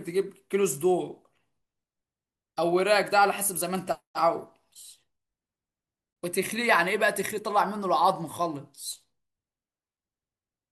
تجيب كيلو صدور او وراك ده على حسب زي ما انت عاوز وتخليه يعني ايه بقى تخليه تطلع منه العظم خالص